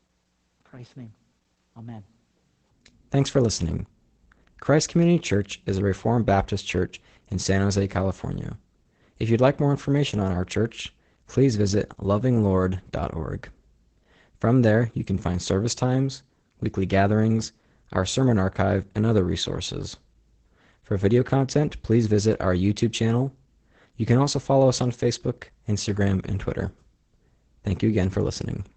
In Christ's name, amen. Thanks for listening. Christ Community Church is a Reformed Baptist church in San Jose, California. If you'd like more information on our church, please visit lovinglord.org. From there, you can find service times, weekly gatherings, our sermon archive, and other resources. For video content, please visit our YouTube channel. You can also follow us on Facebook, Instagram, and Twitter. Thank you again for listening.